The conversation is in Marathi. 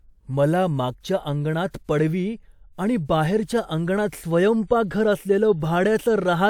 मला मागच्या अंगणात पडवी आणि बाहेरच्या अंगणात स्वयंपाकघर असलेलं भाड्याचं राहतं